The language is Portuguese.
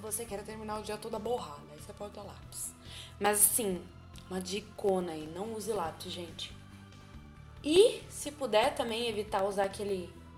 você queira terminar o dia toda borrada, aí você pode usar lápis. Mas assim, uma dicona aí, não use lápis, gente. E se puder também evitar usar aquele